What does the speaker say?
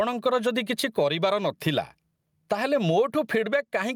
ଆପଣଙ୍କର ଯଦି କିଛି କରିବାର ନଥିଲା, ତା'ହେଲେ ମୋ'ଠୁ ଫିଡ୍‌ବ‍୍ୟାକ୍ କାହିଁକି